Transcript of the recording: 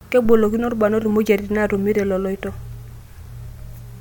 Kebolokino lbrnot moyiaritin naatumi te loloitore